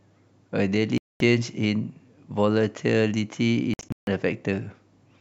a daily change in volatility is not a factor